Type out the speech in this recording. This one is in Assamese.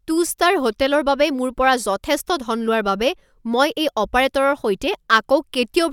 টু ষ্টাৰ হোটেলৰ বাবে মোৰ পৰা যথেষ্ট ধন লোৱাৰ বাবে মই এই অপাৰেটৰৰ সৈতে আকৌ কেতিয়াও